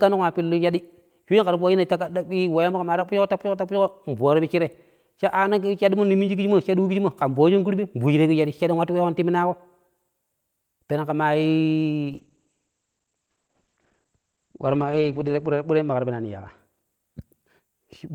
Kano ƙen wa pillu shaɗi shoshe pa, shoshe ƙe ta fuchna ii wayammo ƙema tapuccuƙo-tapuccuƙo-tapuccuƙo piccire sha animo shaɗimo ni minjii ƙecciminmo shaɗimmo ƙiccinmmo ƙen foccon kurɓei, fucireƙo shaɗɗiƙo, shaɗɗiƙo wattii weƙon ti minaƙo, peneg ƙema ii waro piɗi teɓɓuro-teɓɓuroim ƙe ta yuwani yakha. chiɓɓamu